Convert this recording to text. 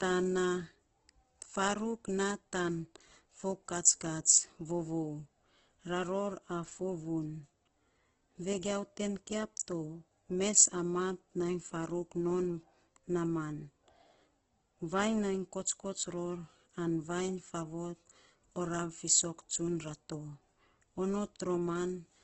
tana farukfaruk naa tan fo katskats, vovou raro fafo vun, vegiau ten kiap to, mes a mat, nai faruk non naaman,, vainy nai kotskots ror. An vainy faavot oraav fiisok tsun rato onot roman,